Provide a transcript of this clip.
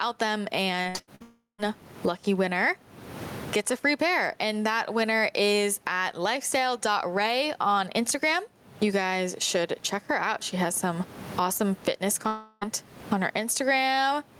them. And lucky winner gets a free pair. And that winner is at lifestyle.ray on Instagram. You guys should check her out. She has some awesome fitness content on her Instagram.